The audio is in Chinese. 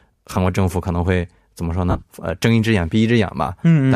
韩国政府可能会怎么说呢？呃，睁一只眼闭一只眼吧。嗯嗯。但